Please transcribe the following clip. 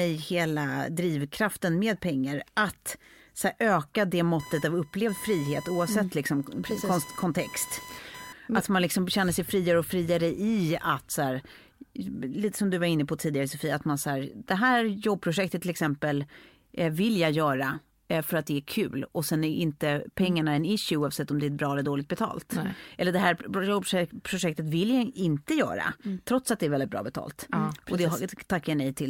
mig hela drivkraften med pengar, att så här, öka det måttet av upplevd frihet oavsett mm. liksom, konst, kontext. Men. Att man liksom känner sig friare och friare i att så här, lite som du var inne på tidigare Sofie, att man så här, det här jobbprojektet till exempel eh, vill jag göra eh, för att det är kul och sen är inte pengarna en issue oavsett om det är bra eller dåligt betalt. Nej. Eller det här projektet vill jag inte göra mm. trots att det är väldigt bra betalt. Mm, och det tackar jag nej till